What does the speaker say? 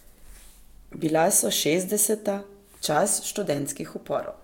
Bila so šestdeseta, čas študentskih uporov.